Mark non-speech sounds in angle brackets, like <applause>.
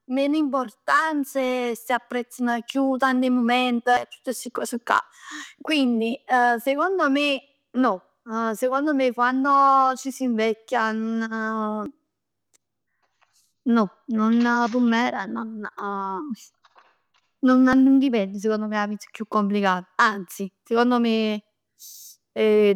meno importanza e s'apprezzano più tanti mument e tutt sti cos cà. Quindi <hesitation> secondo me, no, secondo me quando ci si invecchia non <hesitation> no non, comm era? <hesitation> Non non diventa 'a vita chiù complicata, anzi secondo me diventa